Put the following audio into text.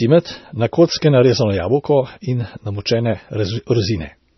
cimet, na kocke narezano jabolko in namočene rozine.